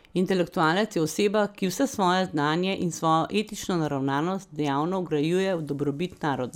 Intelektualec je oseba, ki vse svoje znanje in svojo etično naravnanost dejavno vgrajuje v dobrobit naroda.